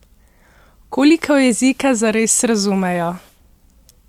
Koliko jezika zares razumejo?